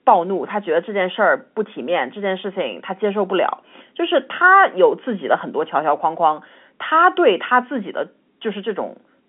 暴怒，他觉得这件事儿不体面，这件事情他接受不了。就是他有自己的很多条条框框，他对他自己的就是这种